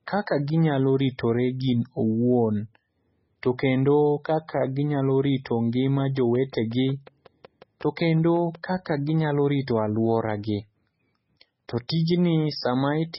kaka ginyalo ritore giwuon, to kendo kaka ginyalo rito ngima jowetegi, to kendo kaka ginyalo rito alworagi. To tijni sama